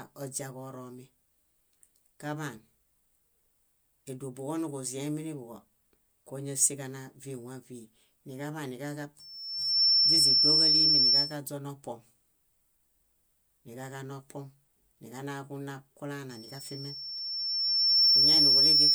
oźiaġo oromi. Kaḃaan édobuġo nuġuzieminiḃuġo kóñasiġana víwãvii, niġaḃaniġab źíźiduoġalimi niġaġaźo nopuom, niġaġanopuom, niġano kunab kulaana niġafimen. Kuñainikolege